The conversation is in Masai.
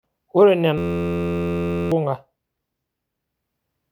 Ore nena keibung'a.